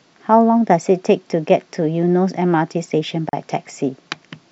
how long does it take to get to Eunos M R T Station by taxi